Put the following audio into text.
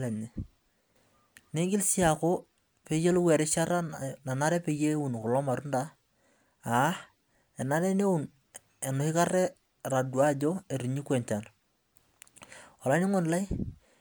lenye nigil si aaku keyiolou erishata pelo aun loli matunda enare neun enoshikata enedol ajo etinyikua enchan olaininingoni lai